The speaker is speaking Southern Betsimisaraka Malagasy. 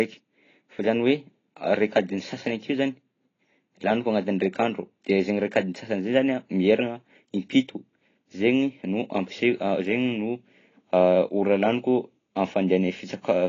raika fa zany hoe araika adiny sasany akeo zany laniko agnatin'ny indraika andro de zaigny raika adiny sasany zay zany a miherigna impito, zaigny no ampisai- zaigny no ora laniko am'fandehana fitsaka-